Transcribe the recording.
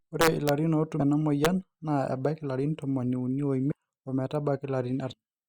ore ilarin ootumi enamoyian naa ebaiki ilarin tomon iuni oimiet o metabaik ilarin